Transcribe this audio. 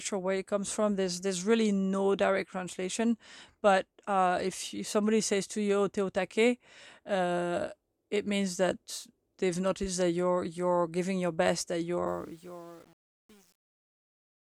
sure where it comes from there's there's really no direct translation but uh, if, somebody says to you oh, te otake", uh, it means that they've noticed that you're you're giving your best, that you're you're busy usefully.